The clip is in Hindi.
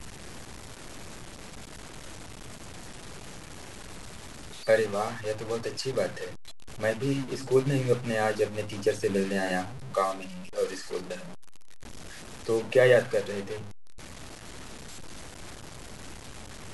अरे वाह यह तो बहुत अच्छी बात है मैं भी स्कूल में ही हूँ अपने आज अपने टीचर से मिलने आया हूँ गाँव में ही और स्कूल में हूँ तो क्या याद कर रहे थे